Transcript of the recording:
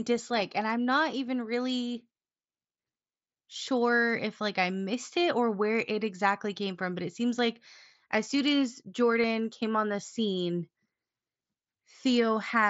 dislike and I'm not even really sure if like I missed it or where it exactly came from, but it seems like as soon as Jordan came on the scene, Theo had